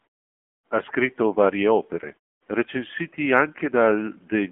Ha scritto varie opere, recensiti anche dal The